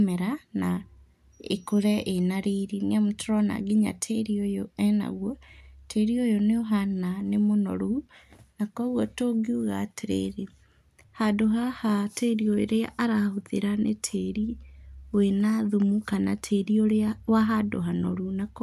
ĩkumera na ĩkũre ĩna riri nĩamu nĩ tũrona ngina tĩri ũyũ enaguo, tĩri ũyũ nĩ ũhana nĩ mũnoru na kũoguo tũngiuga atĩrĩrĩ, handũ haha tĩrĩ ũrĩa arahũthĩra nĩ tĩrĩ wĩna thumu kana tĩri ũrĩa wa handũ hanoru na